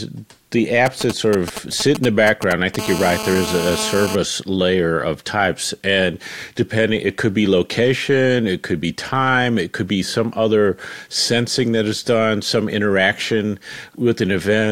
the apps that sort of sit in the background, I think you're right. There is a service layer of types, and depending, it could be location, it could be time, it could be some other sensing that is done, some interaction with an event